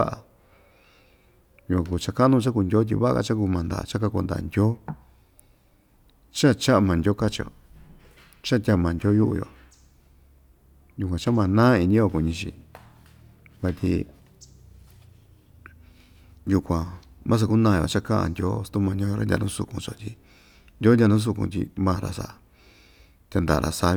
yukuan kuu cha kaꞌnu kuu cha ikuu ndyoo tyi vaꞌa‑ka cha ikuu maa ndaꞌa cha ikaku ndyaꞌa ndyoo cha ichaꞌa maa ndyoo kachi‑yo cha itya maa ndyoo yuꞌu‑yo yukuan cha ma naa iñi‑yo kuñi‑chi vatyi yukuan maa sakuna‑yo cha ikaꞌan ndyoo sutu mañi‑yo ra ndyaa nuu sukun sotyi ndyoo ndya nu sukun tyi maa‑ra saꞌa tyandaꞌa‑ra savi